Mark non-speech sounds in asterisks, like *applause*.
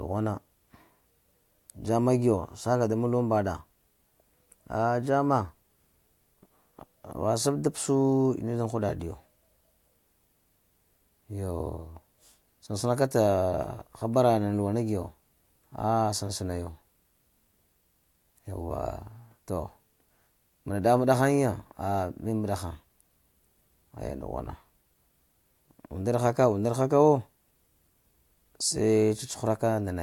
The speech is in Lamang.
ɗughwana eyo dzama giyo sa ka da mulwaŋ mbaɗa, *hesitation* dzama, va sab da p'suu ina daŋ huɗa ɗi yo. eyo səŋsəna ka t’ habara nana luwa na giyo? *hesitation* sən səna yo yawa to, məɗa-ɗa məɗa haŋa ah miməɗa haŋ aya dughwana under haka undar haka wo se cacuhura ka nda